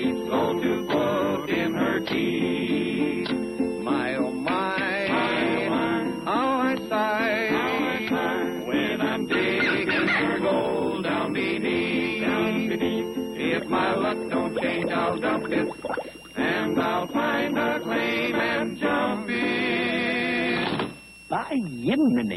I'll dump it. And I'll find a claim and jump in. By Yiminy,